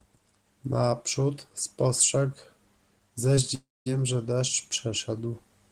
Naprzód spostrzegł ze zdziwieniem, że deszcz przeszedł.